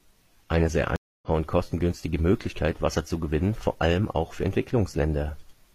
Eine sehr und kostengünstige Möglichkeit Wasser zu gewinnen, vor allem auch für Entwicklungsländer.